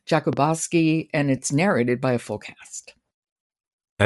Jakubowski, and it's narrated by a full cast. A